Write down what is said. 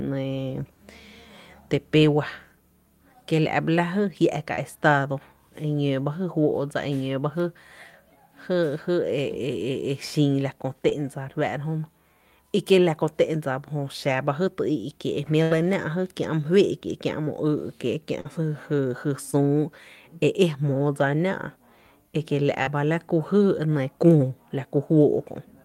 Tepehua kiela’ ba la jy jia’ ká’ estado eñóo ba la jy fóó’ dsa eñóó ba ba jy jy e e e xin la kö té’n dsa re fⱥⱥ’ra jö i kie la kö té’n dsa ba jö xa ba jy tý íí’ kie’ jmí re lɇ náá’ kiä’ my féé’ kie’ kiä’ ´mo ýý kiéé’ kiä’ jy jy jy süü e é dsa náá’ e kiela’ ba lay kuöö, la ku juóó kö’